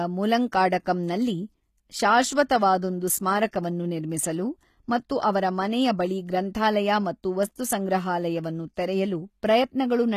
ಮುಲಂಕಾಡಕಂನಲ್ಲಿ ಶಾಶ್ವತವಾದೊಂದು ಸ್ಮಾರಕವನ್ನು ನಿರ್ಮಿಸಲು ಮತ್ತು ಅವರ ಮನೆಯ ಬಳಿ ಗ್ರಂಥಾಲಯ ಮತ್ತು ವಸ್ತುಸಂಗ್ರಹಾಲಯವನ್ನು ತೆರೆಯಲು ಪ್ರಯತ್ನಗಳು